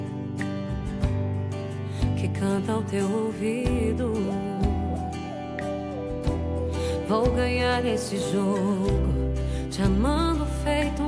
que canta ao teu ouvido. Vou ganhar esse jogo, te amando feito